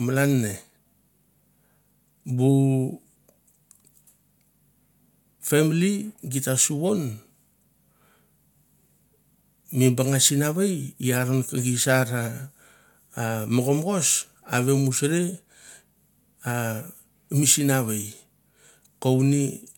malan ne bu family gi ta suvon mi banga sinavei, i aron ke gi sara mogo mogos a vemusuria a mi sinavei kouni